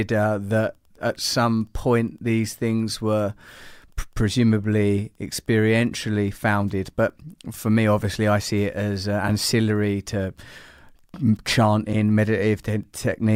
that at some point these things were presumably experientially founded. But for me, obviously, I see it as uh, ancillary to chanting, meditative te- techniques,